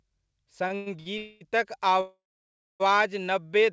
सङ्गीतक आवाज नबे